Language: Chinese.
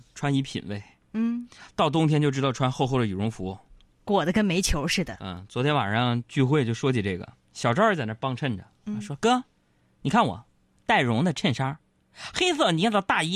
穿衣品味。嗯，到冬天就知道穿厚厚的羽绒服，裹得跟煤球似的。嗯，昨天晚上聚会就说起这个，小赵在那帮衬着，说哥，你看我，带绒的衬衫，黑色呢子大衣，